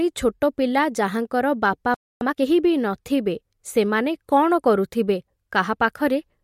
ଛୋଟ ପିଲା ଯାହାଙ୍କର ବାପାମାଆ କେହି ବି ନ ଥିବେ ସେମାନେ କ’ଣ କରୁଥିବେ, କାହା ପାଖରେ